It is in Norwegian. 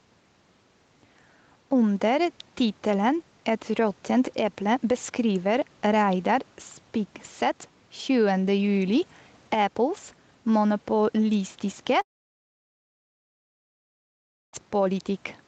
Under tittelen «Et råttent eple» beskriver Reidar Spigseth 7. juli Apples monopolistiske iTunes-politikk.